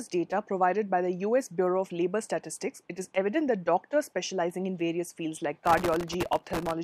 data provided by the US Bureau of Labor Statistics, it is evident that doctors specializing in various fields like cardiology, ophthalmology,